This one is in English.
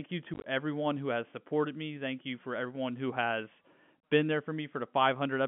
you to everyone who has supported me. Thank you for everyone who has been there for me for the 500